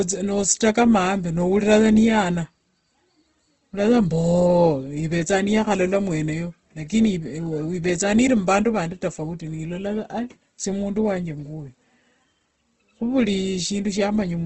nosuta kama ambi nolola saa niyana, murira saa mbooo, ivethanga niyakhalola mwene yoo lakini ivethanga niri muvandu vandi tofauti, ilola saa aii esie mundu wange ngwoyu, khuvuri shindu shiamanya